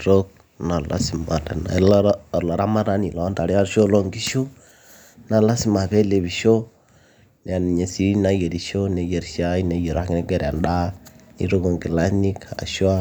enkitok naa lasima tenaa ira olaramatani loontare ashu oloonkishu naa lasima peelepisho naa ninye sii nayierisho neyierr shai neyieraki inkera endaa nituku inkilanik ashua